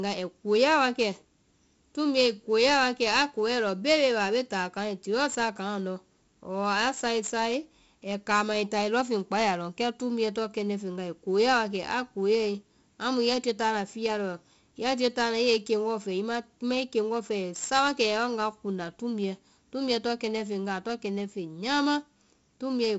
wa ai koyaa wakɛ, tumbuɛ ai koyaa wakɛ, a koyae lɔ bee bee ba a be táa kaŋ, ai ti lɔɔ sáa kaŋ. lɔndɔ́, ɔɔ a sae sae ai kaama ai táa ai lɔnfeŋ kpao a yaa lɔŋ. kɛ tumbuɛ tɔŋ kɛndɛ́ feŋ wa ai koyaa wakɛ, a koyae, amu ya tie táana fiya lɔ. ya tie táana i yɛ i keŋgɔɔ fɛɛ, i ma i keŋgɔɔ fɛe ai sá wa kɛ a ya wanga kunda, tumbuɛ, tumbuɛ tɔŋ kɛndɛ́ feŋ nyama wa, a tɔŋ kɛndɛ́ feŋ nyamaa. Tumbuɛ ai